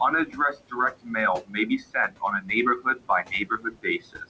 unaddressed direct mail may be sent on a neighbourhood-by-neighbourhood basis.